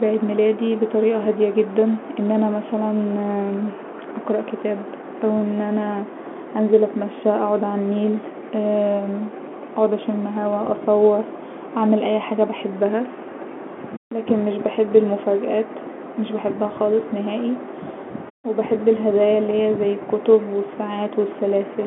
بعيد ميلادي بطريقة هادية جدا إن أنا مثلا اقرا كتاب أو إن أنا أنزل اتمشي أقعد على النيل أقعد اشم هوا أصور أعمل أي حاجة بحبها لكن مش بحب المفاجآت مش بحبها خالص نهائي وبحب الهدايا اللي هي زي الكتب والساعات والسلاسل.